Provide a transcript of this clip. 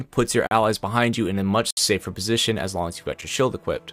puts your allies behind you in a much safer position as long as you've got your shield equipped.